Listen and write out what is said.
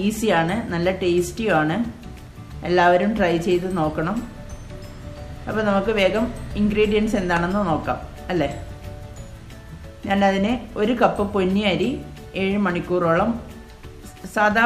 ഈസിയാണ് നല്ല ടേസ്റ്റിയുമാണ് എല്ലാവരും ട്രൈ ചെയ്ത് നോക്കണം അപ്പോൾ നമുക്ക് വേഗം ഇൻഗ്രീഡിയൻസ് എന്താണെന്ന് നോക്കാം അല്ലേ ഞാനതിന് ഒരു കപ്പ് പൊന്നിയരി ഏഴ് മണിക്കൂറോളം സാദാ